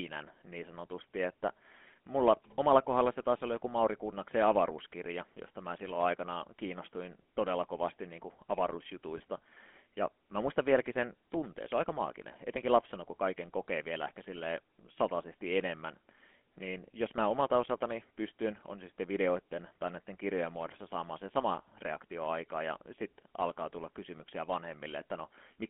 kipinän niin sanotusti, että mulla omalla kohdalla se taas oli joku Mauri Kunnaksen avaruuskirja, josta mä silloin aikana kiinnostuin todella kovasti niin kuin avaruusjutuista. Ja mä muistan vieläkin sen tunteen, se on aika maaginen, etenkin lapsena, kun kaiken kokee vielä ehkä sille sataisesti enemmän. Niin jos mä omalta osaltani pystyn, on siis sitten videoiden tai näiden kirjojen muodossa saamaan se sama reaktio aikaa ja sitten alkaa tulla kysymyksiä vanhemmille, että no miksi